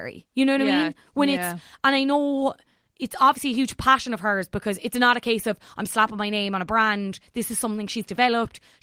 You know what yeah, I mean? When yeah. it's and I know it's obviously a huge passion of hers because it's not a case of I'm slapping my name on a brand. This is something she's developed.